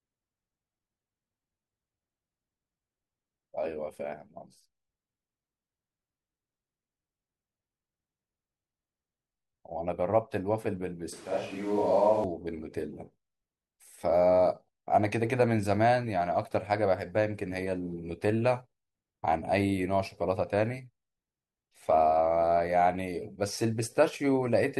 ايوه فاهم قصدي. وانا جربت الوافل بالبيستاشيو اه وبالنوتيلا فانا كده كده من زمان يعني اكتر حاجة بحبها يمكن هي النوتيلا عن اي نوع شوكولاتة تاني فيعني بس البيستاشيو لقيت